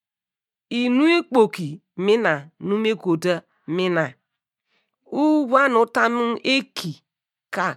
inu ikpeki nuna nu me kotua mina uvan nu utan eki ka